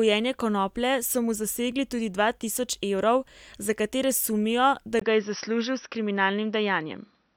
gojenje konoplje so mu zasegli tudi dva tisoč evrov, za katere sumijo, da ga je zaslužil s kriminalnim dejanjem.